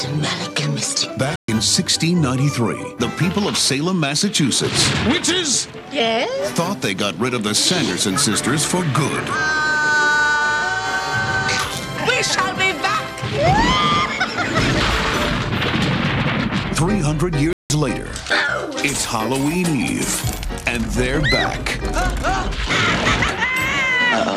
the mystic. Back in 1693, the people of Salem, Massachusetts. Witches! Yes? Thought they got rid of the Sanderson sisters for good. We shall be back! 300 years later, it's Halloween Eve, and they're back. Uh -oh.